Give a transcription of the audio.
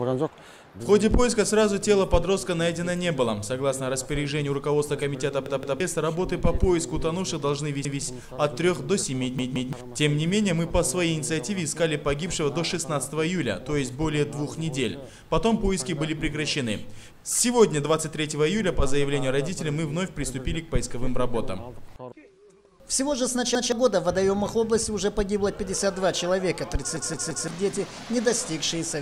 ходе поиска сразу тело подростка найдено не было. Согласно распоряжению руководства комитета ПЧС, работы по поиску утонувших должны вестись от 3 до 7 дней. Тем не менее, мы по своей инициативе искали погибшего до 16 июля, то есть более двух недель. Потом поиски были прекращены. Сегодня, 23 июля, по заявлению родителей, мы вновь приступили к поисковым работам. Всего же с начала года в водоемах области уже погибло 52 человека, 32 из них дети, не достигшие